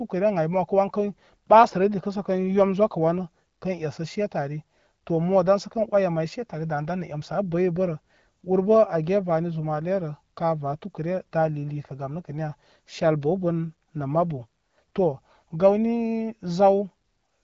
tukəre ən ay ma wəku wən kə ɓasərə dikən yeŋ zokə wanu kən esə setə ari to mo daysə kən oy əm ay setə ari danə dan nə emsən abəybərə urbə age vani zumalerə ka va tukəre kə lilikə gam nəkə niya sel bəw bən nə mabu to gawni zaw